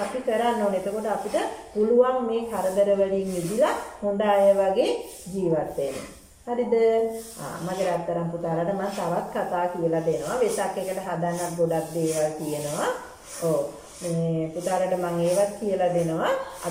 අපි කරන්න ඕනේ. එතකොට අපිට පුළුවන් මේ කරදර වලින් මිදලා හොඳ අය වගේ ජීවත් වෙන්න. හරිද? මගේ රත්තරන් පුතාලට මම තවත් කතා කියලා දෙනවා. වෙසක් එකට හදන්නත් ගොඩක් දේවල් තියෙනවා. ඔව්. මේ පුතාලට මම ඒවත් කියලා දෙනවා.